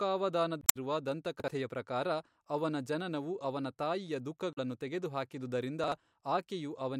ಅಶೋಕಾವದಾನದಲ್ಲಿರುವ ದಂತಕಥೆಯ ಪ್ರಕಾರ, ಅವನ ಜನನವು ಅವನ ತಾಯಿಯ ದುಃಖಗಳನ್ನು ತೆಗೆದುಹಾಕಿದುದರಿಂದ ಆಕೆಯು